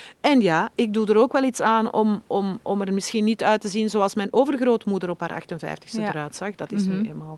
En ja, ik doe er ook wel iets aan om, om, om er misschien niet uit te zien zoals mijn overgrootmoeder op haar 58e ja. eruit zag. Dat is nu mhm. eenmaal